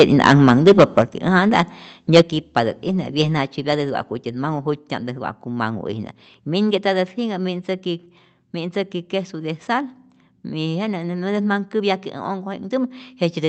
jejtzye't'ijna anhmanhtäjpa por que äj janta'i nyä kip'patä't'ijna, wyejna'tzyäpyatä wa'kutyät manhu jut'tya'mtä wa'ku manhu'ijna, minke'tatä't jinhä mi't ntzäki mi't ntzäki quesu de sal y jenä näntä't manh käpyajke' äj onhko'ji'nhtumä jejtzyetä't'ijna